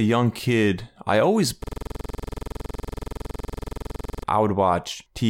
young kid, I always I would watch